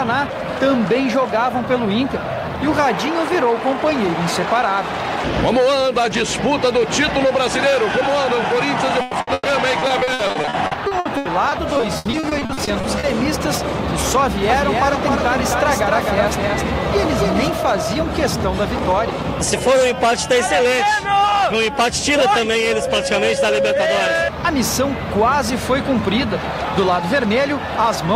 Paraná também jogavam pelo Inter. E o Radinho virou companheiro inseparável. Como anda a disputa do título brasileiro? Como andam Corinthians e Vasco da Gama, hein, Kleber? outro lado, 2.800 gremistas que só vieram para tentar estragar a festa. E eles nem faziam questão da vitória. Se for um empate, está excelente. Um empate tira também eles praticamente da Libertadores. A missão quase foi cumprida. Do lado vermelho, as mãos